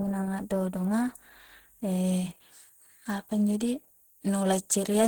kaminang a'dodong a apanjo dih nu lacciria